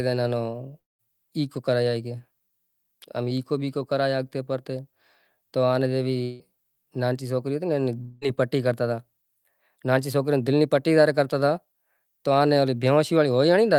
پھوئارا کرے نیکرشے ہفتاں ماتھے بیجو ہالو پسے ایئے ناں بھانڑ ہالو پسے ایئاں نیں